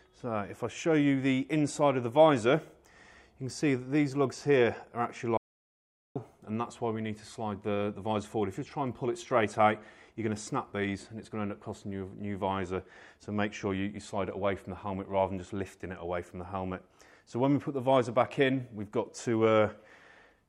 So if I show you the inside of the visor, you can see that these lugs here are actually L, and that's why we need to slide the, the visor forward. If you try and pull it straight out, you're going to snap these, and it's going to end up costing you a new visor. So make sure you, you slide it away from the helmet rather than just lifting it away from the helmet. So when we put the visor back in, we've got to uh,